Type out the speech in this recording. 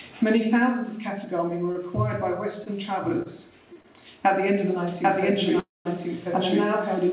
Many thousands of katagami were acquired by Western travellers at the end of the 19th century and are now held in